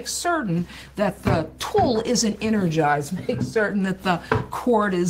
certain that the tool isn't energized. Make certain that the cord is